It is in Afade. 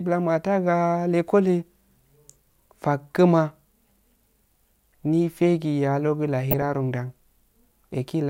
bulan ateh agah le cole he faguma ndifegu yaglahira da eh sil